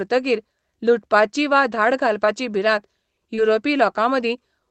करतकीर, लुटपाची वा धाड घालपाची भिरांत युरोपी लोकांमदीं